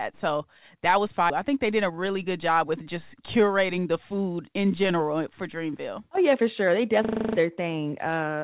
that. So, that was fire I think they did a really good job with just curating the food in general for Dreamville. Oh, yeah, for sure. They definitely their thing. Uh,